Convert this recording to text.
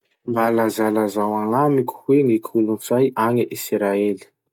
Mba lazalazao agnamiko hoe ny kolotsay agny Israely?